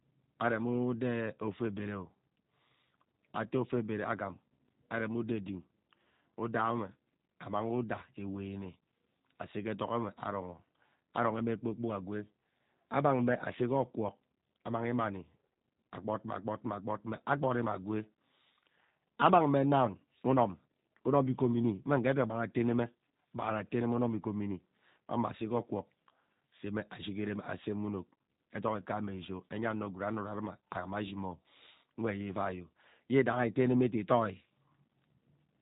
arem udaa ofebere ate ofebere agham aran udeen udaowe amang udaa iwini ase ghee edokuwe aron, aronme kpoor kpok agwee annangme asse ghee okwuk ammag imani agbok, agbog, agbog, agbog me agwee ammang now asee ghee unum unum ighonimi mme nghe Biakpan ateneme ugbaghara ateneme unom ighomini amangme asee ke okwuk aseme ashigereme asee mme unok edok nkaha eshio enya ano gwood anurama ruma mme ye ivai ye daihi itememe ididoi